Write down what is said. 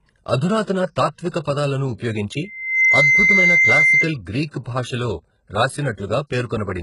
అధునాతన తాత్విక పదాలను ఉపయోగించి, అద్భుతమైన క్లాసికల్ గ్రీక్ భాషలో రాసినట్లుగా పేర్కొనబడింది.